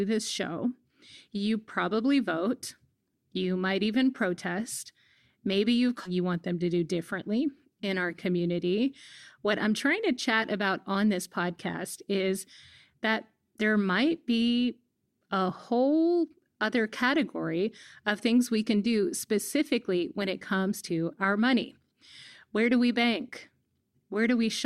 this show, you probably vote, you might even protest. Maybe you've called you want them to do differently in our community. What I'm trying to chat about on this podcast is that there might be a whole other category of things we can do specifically when it comes to our money. Where do we bank? Where do we